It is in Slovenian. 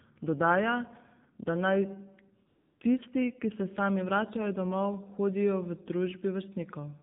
Dodaja, da naj tisti, ki se sami vračajo domov, hodijo v družbi vrstnikov.